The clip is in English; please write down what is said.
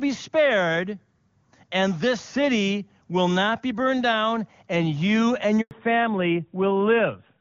be spared, and this city will not be burned down, and you and family will live.